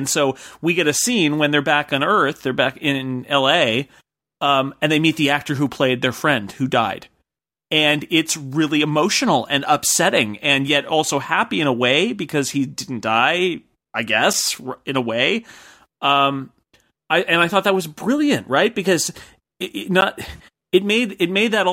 and so we get a scene when they're back on Earth they're back in L.A. Um, and they meet the actor who played their friend who died and it's really emotional and upsetting and yet also happy in a way because he didn't die I guess in a way um, I and I thought that was brilliant, right? Because it, it not it made it made that